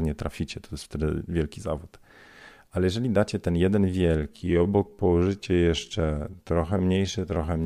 nie traficie, to jest wtedy wielki zawód. Ale jeżeli dacie ten jeden wielki i obok położycie jeszcze trochę mniejszy, trochę